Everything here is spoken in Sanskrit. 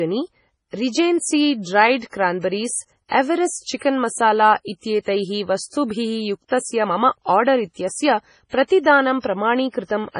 regency dried cranberries Everest chicken masala इत्यैतैः वस्तुभिः युक्तस्य मम आर्डर् इत्यस्य प्रतिदानं प्रमाणीकृतम्